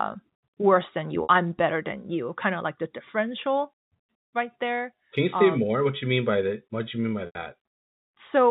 worse than you i'm better than you kind of like the differential right there can you say um, more? What you mean by that? What you mean by that? So